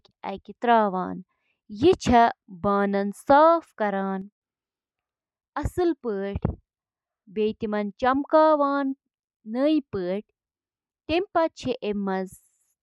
cook ware صاف